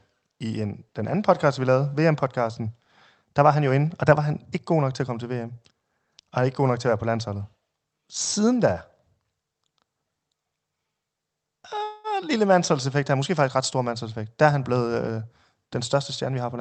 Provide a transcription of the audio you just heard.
i en, den anden podcast, vi lavede, VM-podcasten. Der var han jo inde, og der var han ikke god nok til at komme til VM. Og ikke god nok til at være på landsholdet. Siden da, øh, lille mandsholdseffekt her, måske faktisk ret stor mandsholdseffekt, der er han blevet øh, den største stjerne, vi har på